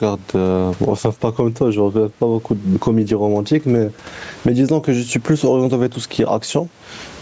regarde, euh, enfin pas comme toi, je regarde pas beaucoup de comédies romantiques, mais, mais disons que je suis plus orienté vers tout ce qui est action.